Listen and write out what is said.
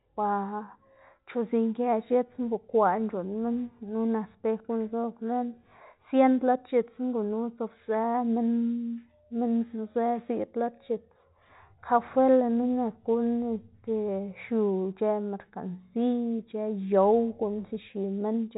ba chu zinkë x̱itsma, bekwaꞌn c̲h̲uꞌnn minn, gunu nak spej guꞌn zob lën, siend lad x̱itsna gunu sdzobzë minn, minn zuzë ziꞌd lad x̱its, kafuela nak guꞌn este xiu ic̲h̲ë merkansiy ic̲h̲ë yow guꞌn c̲h̲ixi minn ic̲h̲ë